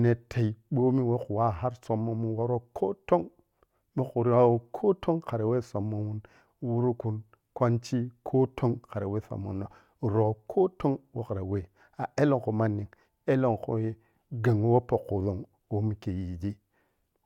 ɓomi wohkhu wah har sommoni wohroh koton ɓokhu rho koton kari weh sommomu mu wurkun kwandi koton kari weh a elenkulu manni elenkwui ghan me po kuzun weh mikhe yighi,